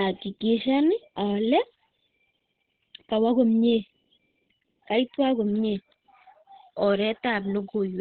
akikishan ale kawo komie, kaitwak komie oretab logoiwek